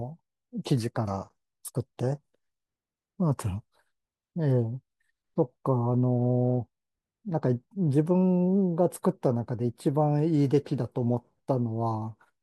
生地から作って、あと、ええ、そっか、あのーなんか自分が作った中で一番いい出来だと思ったのは、